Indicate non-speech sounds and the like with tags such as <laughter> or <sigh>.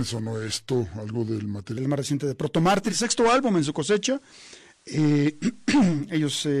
eso no es esto, algo del material más reciente de proto Martyrs, sexto álbum en su cosecha. Eh, <clears throat> ellos